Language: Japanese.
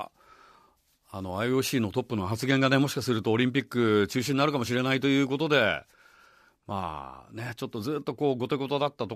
あの IOC のトップの発言がねもしかするとオリンピック中止になるかもしれないということでまあねちょっとずっとこう後手後手だったと